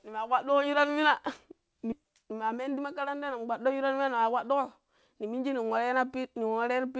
nima kwaɗɗoko shuran min na, nima mena ti makaranta nin kwaɗɗo shuran mina nima kwaɗɗoko, ni minji nin wareno ya pi ne wareno